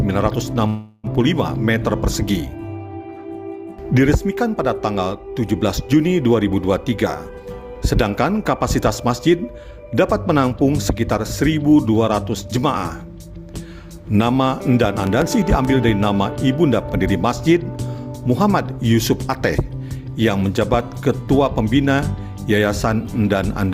meter persegi. Diresmikan pada tanggal 17 Juni 2023. Sedangkan kapasitas masjid dapat menampung sekitar 1.200 jemaah. Nama Endan Andansi diambil dari nama ibunda pendiri masjid Muhammad Yusuf Ateh yang menjabat ketua pembina Yayasan Endan